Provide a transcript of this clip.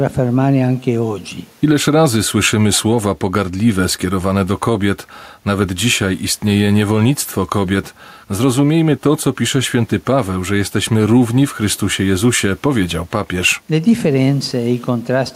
Ileż razy słyszymy słowa pogardliwe skierowane do kobiet, nawet dzisiaj istnieje niewolnictwo kobiet. Zrozumiejmy to, co pisze święty Paweł, że jesteśmy równi w Chrystusie Jezusie, powiedział papież.